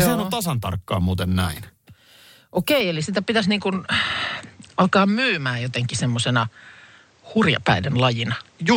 sehän on tasan tarkkaan muuten näin. Okei, eli sitä pitäisi niin kuin alkaa myymään jotenkin semmoisena hurjapäiden lajina.